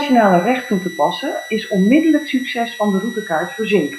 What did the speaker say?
recht toe te passen, is onmiddellijk succes van de routekaart verzekerd.